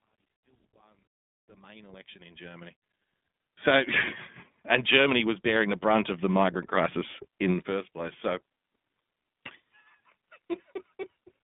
party still won the main election in Germany. So, and Germany was bearing the brunt of the migrant crisis in the first place. So,